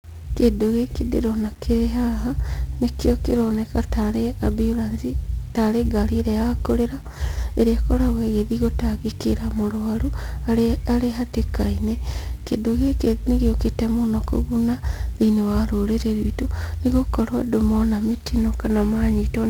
Kĩndũ gĩkĩ ndĩrona kĩrĩ haha, nĩkĩo kĩroneka tarĩ ambulance, tarĩ ngaari ĩrĩa ya kũrĩra, ĩrĩa ĩkoragwo ĩgĩthiĩ gũtangĩkĩra mũrũaru arĩ hatĩkainĩ. Kĩndũ gĩkĩ nĩ gĩũkĩte mũno kũguna thĩinĩ wa rũrĩrĩ rwitũ, nĩ gũkorwo andũ mona mĩtino kana manyitwo